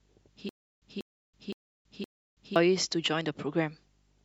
he employees to join the programme